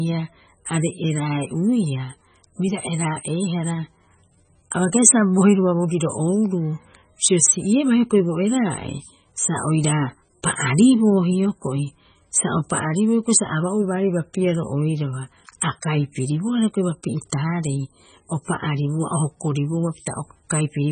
are eraa'e'uiaa bira eraa'eehara. A bai kasibaa sa bo heruba bogiro ouruu bisio si'ieaa hioko'i bo eraa'e sa oira pa'ariboo hioko'i. Sa o pa'ariboo hioko'i sa aba'ue baari bapiaroo boiraba. a kaipiribohara hioko'i bapi'itaarei o pa'aribouba ohokoribouba pita o kaipiribohara